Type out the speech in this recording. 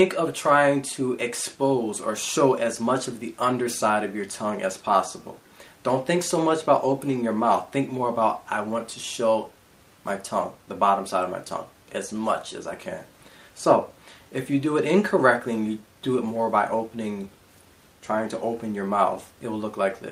of trying to expose or show as much of the underside of your tongue as possible. Don't think so much about opening your mouth. Think more about, I want to show my tongue, the bottom side of my tongue, as much as I can. So, if you do it incorrectly and you do it more by opening trying to open your mouth, it will look like